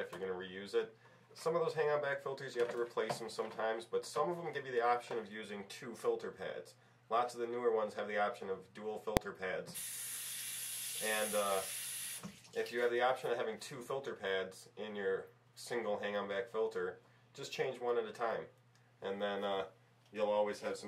if you're going to reuse it. Some of those hang-on back filters, you have to replace them sometimes, but some of them give you the option of using two filter pads. Lots of the newer ones have the option of dual filter pads. And uh, if you have the option of having two filter pads in your single hang-on back filter, just change one at a time. And then uh, you'll always have some